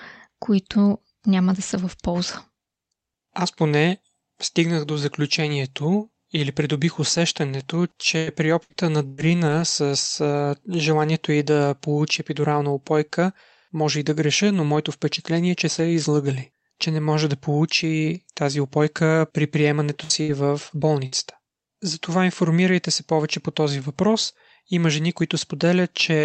които няма да са в полза. Аз поне стигнах до заключението или придобих усещането, че при опита на Дарина с а, желанието и да получи епидурална опойка, може и да греша, но моето впечатление е, че са излъгали че не може да получи тази опойка при приемането си в болницата. Затова информирайте се повече по този въпрос. Има жени, които споделят, че